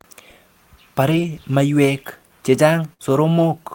Bare maywek chechang' soromok.